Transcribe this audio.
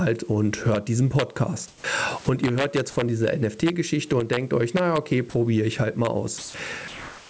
und hört diesen Podcast. Und ihr hört jetzt von dieser NFT-Geschichte und denkt euch, naja, okay, probiere ich halt mal aus.